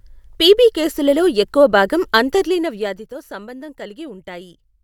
PB కేసులలో ఎక్కువ భాగం అంతర్లీన వ్యాధితో సంబంధం కలిగి ఉంటాయి.